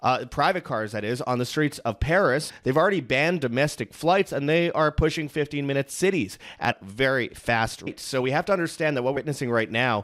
uh, private cars, that is, on the streets of Paris. They've already banned domestic flights, and they are pushing 15-minute cities at a very fast rate. So we have to understand that what witnessing right now